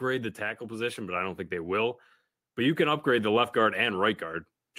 the tackle position, but I don't think they will. But you can upgrade the left guard and right guard. Jon